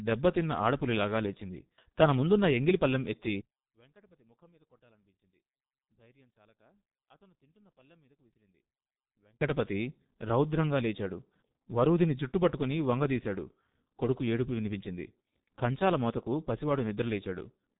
దెబ్బతిన్న ఆడపులిలాగా లేచింది తన ముందున్న ఎంగిలి పల్లెం ఎత్తి వెంకటపతి ముఖం మీద కొట్టాలనిపించింది ధైర్యం చాలక అతను తింటున్న పల్లెం మీదకు విసిరింది వెంకటపతి రౌద్రంగా లేచాడు వరూధిని జుట్టుపట్టుకుని వంగదీశాడు కొడుకు ఏడుపు వినిపించింది కంచాల మోతకు పసివాడు నిద్రలేచాడు